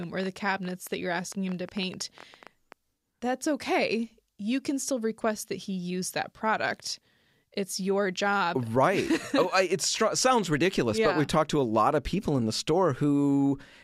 or the cabinets that you're asking him to paint, that's okay. You can still request that he use that product it's your job. Right. oh, it str- sounds ridiculous, yeah. but we talked to a lot of people in the store who